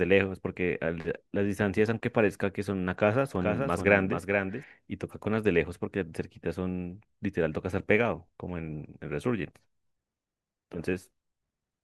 de lejos, porque al- las distancias, aunque parezca que son una casa, son más grandes y toca con las de lejos porque cerquitas son, literal, toca estar pegado, como en, en Resurgent. Entonces,